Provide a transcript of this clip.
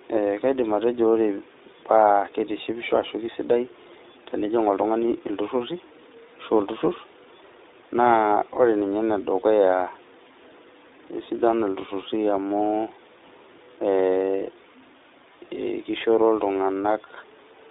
Ee kaidim atejo ore paa kitishipisho ashu kisidai oltungani iltururi ashu olturur naa ore ninye ene dukuya naa kisidai amu kishoro iltunganak